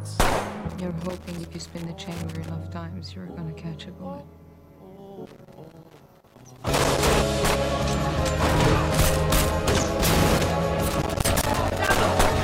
pretend. You're hoping if you spin the chamber enough times, you're gonna catch a bullet. Oh, oh, oh.